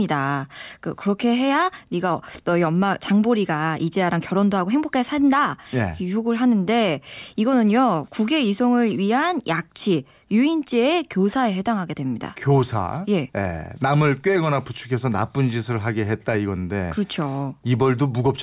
꼬십니다. 그, 그렇게 해야 네가 너희 엄마 장보리가 이제야랑 결혼도 하고 행복하게 산다 네. 유혹을 하는데 이거는요 국외 이송을 위한 약취 유인죄의 교사에 해당하게 됩니다. 교사. 예. 예. 남을 꿰거나 부추겨서 나쁜 짓을 하게 했다 이건데. 그렇죠. 이벌도 무겁지